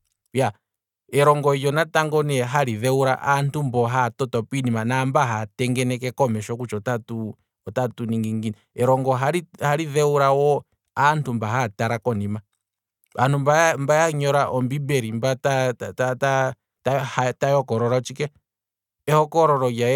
elongo olyo natango hali dhe wula aantu mba haya toto po iinima naamba haya tengeneke komesho kutya otatu otatu ningi ngiini, elongo ohali dhewula wo aantu mbahaya tala konima, aantu mba ya nyola ombiimbeli mba taa- ta- ta- taya okolola tshike ehokololo